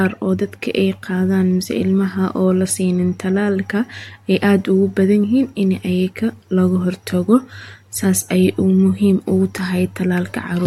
ey dadka qar eey qadan mise ilmaha anan la sinin tallalka eey aad ogu badan yihin iney ayaga loga hortago, sas aye muhim ogu tahay talalka